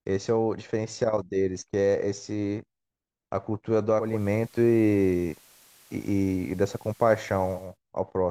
Esse é o diferencial deles, que é esse a cultura do acolhimento e, e, e dessa compaixão ao próximo.